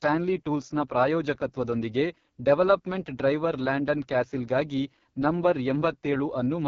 Stanley ಟೂಲ್ಸ್‌ನ ಪ್ರಾಯೋಜಕತ್ವದೊಂದಿಗೆ development driver Landon ಕ್ಯಾಸಿಲ್‌ಗಾಗಿ ನಂ. ಎಂಬತ್ತೇಳು ಅನ್ನು